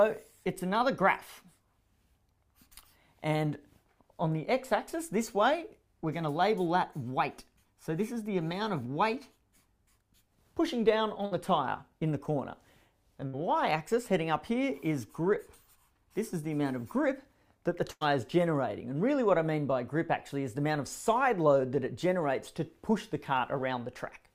it's another graph. And on the x-axis, this way, we're going to label that weight. So this is the amount of weight pushing down on the tyre in the corner. And the y-axis heading up here is grip. This is the amount of grip that the tire's generating. And really what I mean by grip actually is the amount of side load that it generates to push the kart around the track.